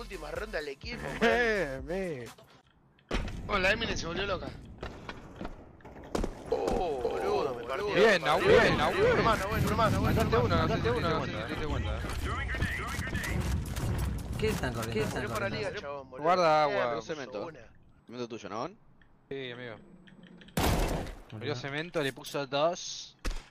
últimas rondas el equipo. Eh, me. Hola, la Emily se volvió loca. Oh, boludo, me partí. Bien, Nahuel. Uno más, Nahuel, uno más. Mataste uno, no sé si te diste cuenta. Eh. ¿Qué están corriendo? Murió para liga el chabón, boludo. Guarda agua. cemento. Cemento tuyo, ¿no? Sí, amigo. Murió cemento, le puso dos.